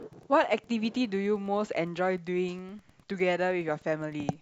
what activity do you most enjoy doing together with your family